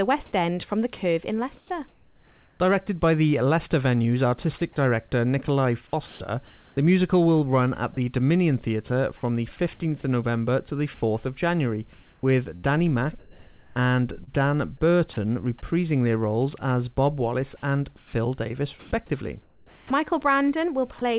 the West End from the Curve in Leicester. Directed by the Leicester venue's artistic director Nikolai Foster, the musical will run at the Dominion Theatre from the 15th of November to the 4th of January, with Danny Mac and Dan Burton reprising their roles as Bob Wallace and Phil Davis, respectively. Michael Brandon will play